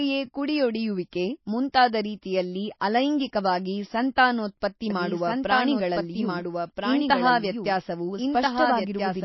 ಕುಡಿಯೊಡಿಯುವಿಕೆ ಮುಂತಾದ ರೀತಿಯಲ್ಲಿ ಅಲೈಂಗಿಕವಾಗಿ ಸಂತಾನೋತ್ಪತ್ತಿ ಮಾಡುವ ಪ್ರಾಣಿಗಳಲ್ಲಿಯೂ ಇಂತಹ ವ್ಯತ್ಯಾಸವು ಸ್ಫಷ್ಟವಾಗಿರುವುದಿಲ್ಲ.